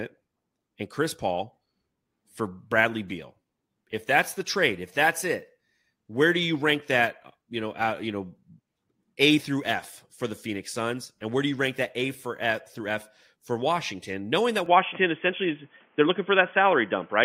and Chris Paul for Bradley Beal. If that's the trade, if that's it, where do you rank that, you know, you know, a through F for the Phoenix Suns, and where do you rank that A for F through F for Washington? Knowing that Washington essentially is they're looking for that salary dump, right?